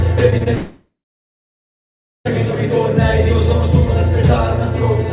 mai Te mi sai che non ritorna ed io sono stufo di aspettare una strozza